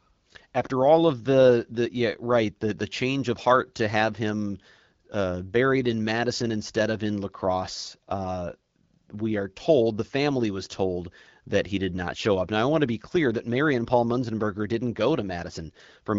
After all of the the yeah right the the change of heart to have him uh, buried in Madison instead of in La Crosse, uh, we are told the family was told that he did not show up. Now I want to be clear that Mary and Paul Munzenberger didn't go to Madison for